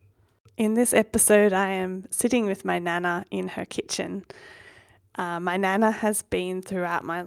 In this episode, I am sitting with my nana in her kitchen. Uh, my nana has been throughout my